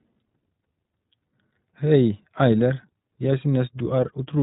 Hei Aylar, jeg synes du er